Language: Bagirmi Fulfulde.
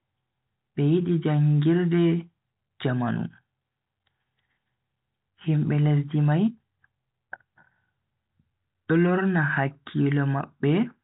be yidi jangirde jamanu. Himbe lesdi mai do lorna hakkilo mabbe